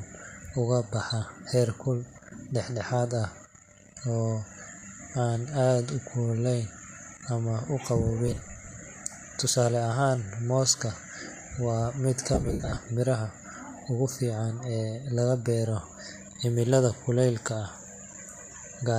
ugu baxa heerkul dhexdhexaad ah, oo aan aad u kululayn ama u qabownayn. Tusaale ahaan, mooska waa mid ka mid ah miraha ugu fiican ee laga beero cimilada kuleylka leh, gaar